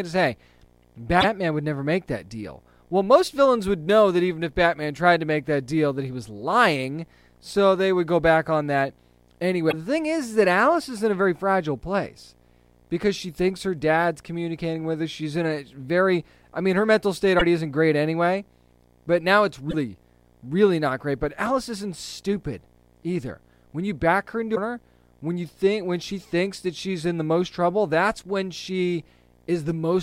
is, "Hey, Batman, Batman would never make that deal. Well, most villains would know that even if Batman tried to make that deal, that he was lying, so they would go back on that anyway. But the thing is that Alice is in a very fragile place because she thinks her dad's communicating with her. She's in a very, I mean, her mental state already isn't great anyway, but now it's really, really not great. But Alice isn't stupid either. When you back her into corner, when you think when she thinks that she's in the most trouble, that's when she is the most